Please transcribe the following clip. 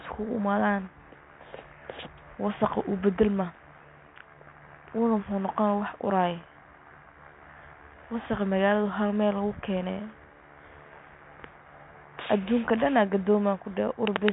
uskugu imaadaan wasakhu wuu bedelma, wuuna waxuu noqona wax uraaya. Wasakha magaalada hal meel lugu keenay adunka dhan godooman ku dhahe ur bes.